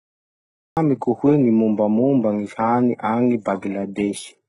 agnamiko hoe gny mombamomba gny hany agny Bangladesy?